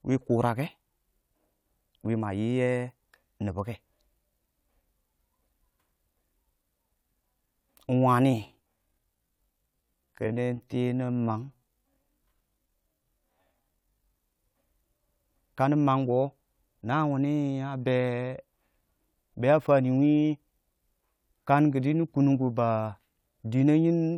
wɪɪn kʊrakɛ wɪɪn ma yii yɛ nibɔ kɛ iɪng wani kɪ nɪ tui nɪ mang kanɪ mangko naan kanɪ mangko naan nɪɪn a bɛɛ bɛ a fani wɪɪn kankidi nɪ kʊnnʊm kʊ